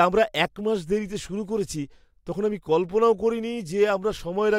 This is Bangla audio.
আমরা এক মাস দেরিতে শুরু করেছি, তখন আমি কল্পনাও করিনি যে আমরা সময়ের